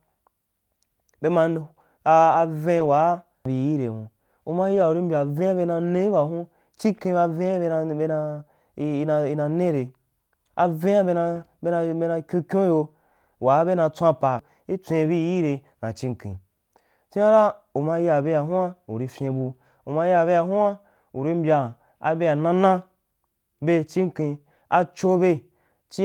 bema avīn waa yii ire na uma ya urī mbya vīn a be na ne iba hun chiken ba vin a bena ben a ina ina m re a vina beuna bena kyin kyun yo waa be ha tswan pa i tswen bio ire ka chicken chunara uma ya byeahuan uri fyin bu uma ya byea huan uri, mbya a byea nana be chiken a cho be chia